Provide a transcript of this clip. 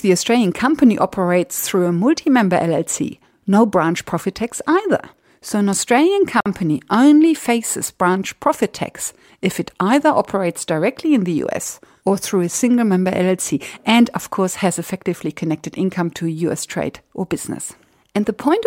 the Australian company operates through a multi member LLC, no branch profit tax either. So, an Australian company only faces branch profit tax if it either operates directly in the US or through a single member LLC, and of course has effectively connected income to US trade or business. And the point